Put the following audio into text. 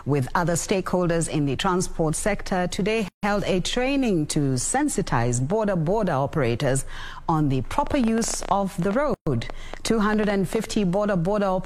with other stakeholders in the transport sector, today held a training to sensitize boda boda operators on the proper use of the road. 250 boda boda